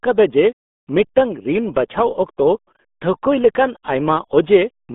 ᱟᱠᱟᱫᱟ ᱡᱮ ᱢᱤᱫᱴᱟᱝ ᱨᱤᱱ ᱵᱟᱪᱷᱟᱣ ᱚᱠᱛᱚ ᱴᱷᱟᱹᱣᱠᱟᱹᱭ ᱞᱮᱠᱟᱱ ᱟᱭᱢᱟ ᱚᱡᱮ